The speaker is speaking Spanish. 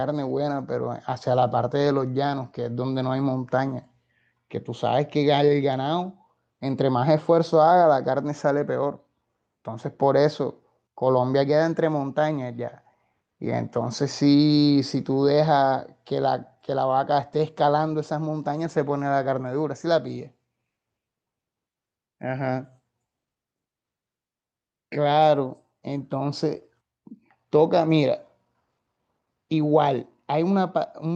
carne buena, pero hacia la parte de los llanos, que es donde no hay montaña, que tú sabes que ga- el ganado, entre más esfuerzo haga, la carne sale peor. Entonces, por eso, Colombia queda entre montañas ya. Y entonces, si, si tú dejas que la, que la vaca esté escalando esas montañas, se pone la carne dura, si la pilla. Ajá. Claro, entonces, toca, mira. Igual, hay una, pa-